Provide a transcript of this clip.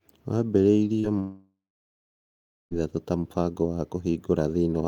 Wambĩrĩirio 2003 ta mũbango wa kũhingũra thĩiniĩ